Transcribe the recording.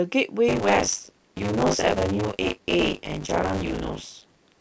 Gateway West Eunos Avenue eight A and Jalan Eunos